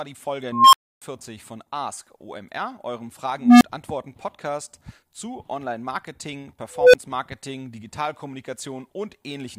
die Folge 49 von Ask OMR, eurem Fragen- und Antworten-Podcast zu Online-Marketing, Performance-Marketing, Digitalkommunikation und ähnlichen